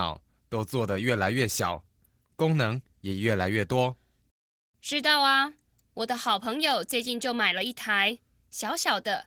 脑都做得越来越小，功能也越来越多。知道啊，我的好朋友最近就买了一台，小小的，